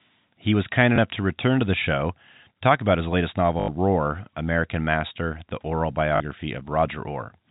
He was kind enough to return to the show talk about his latest novel, Roar American Master, the oral biography of Roger Orr.